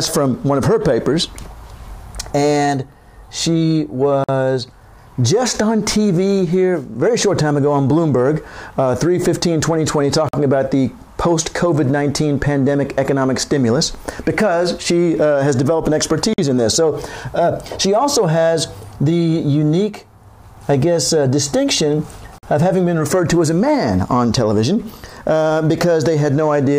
from one of her papers, and she was just on TV here very short time ago on Bloomberg, uh, 2020 talking about the post COVID 19 pandemic economic stimulus because she uh, has developed an expertise in this. So uh, she also has the unique I guess, uh, distinction of having been referred to as a man on television uh, because they had no idea